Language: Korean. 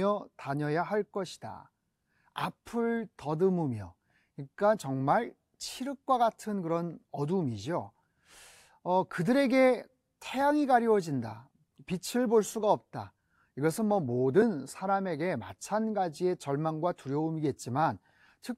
다녀야 할 것이다. 앞을 더듬으며 그러니까 정말 칠흑과 같은 그런 어둠이죠 어, 그들에게 태양이 가려워진다. 빛을 볼 수가 없다. 이것은 뭐 모든 사람에게 마찬가지의 절망과 두려움이겠지만